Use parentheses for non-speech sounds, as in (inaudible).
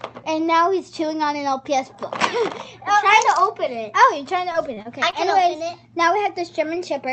and now he's chewing on an LPS book. I'm (coughs) oh, trying to open it. Oh, you're trying to open it. Okay. I can Anyways, open it. Now we have this German Shepherd.